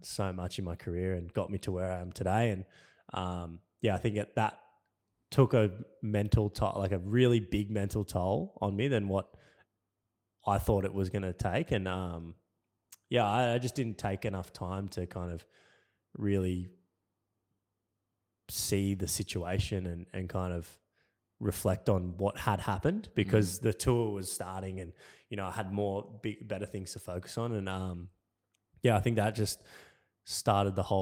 so much in my career and got me to where I am today. And um, yeah, I think that took a mental toll, like a really big mental toll on me than what I thought it was going to take. And um, yeah, I, I just didn't take enough time to kind of really see the situation and, and kind of reflect on what had happened because mm. the tour was starting and you know I had more big, better things to focus on and um yeah, I think that just started the